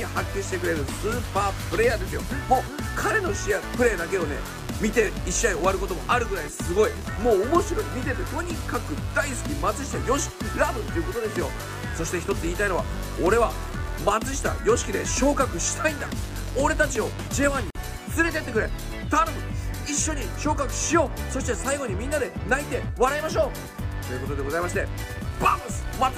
発揮してくれるスーパープレイヤーですよもう彼の試合プレーだけをね見て1試合終わることもあるぐらいすごいもう面白い見ててとにかく大好き松下よしラブっていうことですよそして一つ言いたいのは俺は松下よしきで昇格したいんだ俺たちを J1 に連れてってくれ頼む一緒に昇格しようそして最後にみんなで泣いて笑いましょうということでございましてバブス松